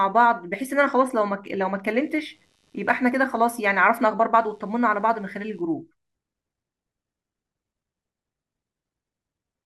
بعض بحيث ان انا خلاص لو ما ك- لو ما اتكلمتش يبقى احنا كده خلاص يعني عرفنا اخبار بعض واطمنا على بعض من خلال الجروب